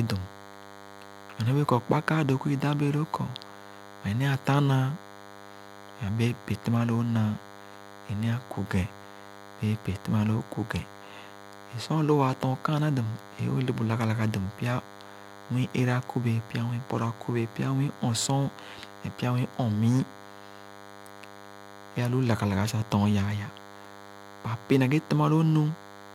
dum. Nyorne bee kor kpa kaa doo kor idān bee loo kor meh nee atán-naa meb abēē pēh tēmà loo naa, ē nēē ku ghēn bēē pēb tēmà loo ku ghén ē sor alo waa tōn kàànà dum, ē ōo lebu lagah lagah dum pya nwii éra akōbēē, pya nwii poro akōbēē, pya nwii ɔ̄-sōn ne pya nwii ɔ̄-mii é alu lagàh lagàh sah tōn ya aya Ba pēh na ghē tēmà loo nu